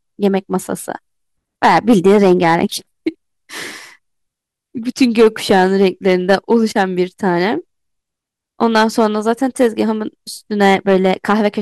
Yemek masası. Baya bildiğin rengarenk. Bütün gökkuşağının renklerinde oluşan bir tane. Ondan sonra zaten tezgahımın üstüne böyle kahve